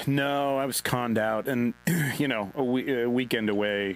No, I was conned out, and you know, a, we- a weekend away,